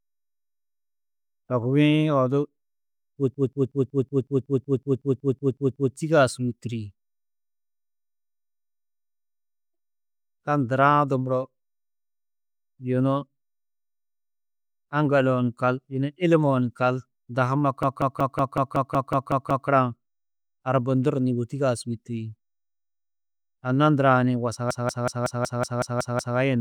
to kugiĩ odu wêtigea su yûturi. Ka nduraã du muro yunu aŋgaloo ni kal yunu îlimoo ni kal dahu makurã arbunduru ni wêtigea su yûturi. Anna ndurã ni wasaga